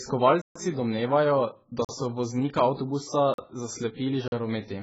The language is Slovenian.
Preiskovalci domnevajo, da so voznika avtobusa zaslepili žarometi.